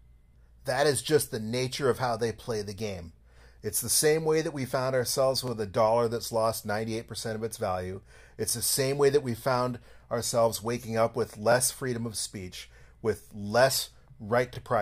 That is just the nature of how they play the game. It's the same way that we found ourselves with a dollar that's lost 98% of its value. It's the same way that we found ourselves waking up with less freedom of speech, with less right to